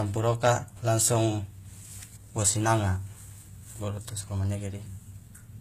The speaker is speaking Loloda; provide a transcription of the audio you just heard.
campur oka langsung wosi nanga boloto sokomanege dika.